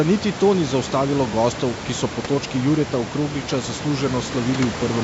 niti to ni zaustavilo gostov, ki so po točki Jureta Okrogliča zasluženo slavili v prvem